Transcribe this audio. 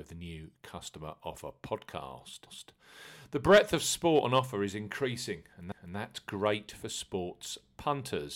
of the new Customer Offer podcast. The breadth of sport on offer is increasing, and that's great for sports punters.